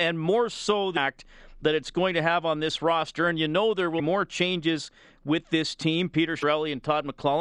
and more so impact that it's going to have on this roster. And you know there will more changes with this team. Peter Chiarelli and Todd McLellan,